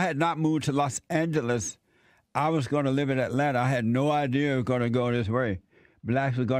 had not moved to Los Angeles, I was going to live in Atlanta. I had no idea it was going to go this way. Blacks were going